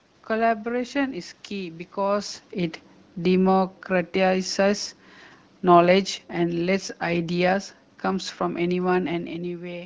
collaboration is key because it democratises knowledge and lets ideas comes from anyone and anywhere